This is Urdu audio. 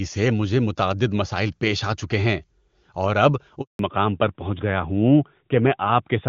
سے مجھے متعدد مسائل پیش آ چکے ہیں اور اب مقام پر پہنچ گیا ہوں کہ میں آپ کے